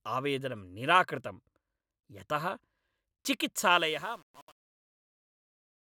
आवेदनं निराकृतं, यतः चिकित्सालयः मम क्षतिपूर्तिपत्रेषु